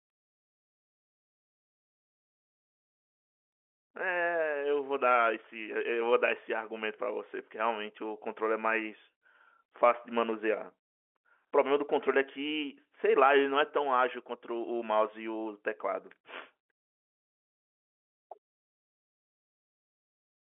É, eu vou dar esse, eu vou dar esse argumento pra você, porque realmente o controle é mais fácil de manusear. O problema do controle é que, sei lá, ele não é tão ágil contra o mouse e o teclado.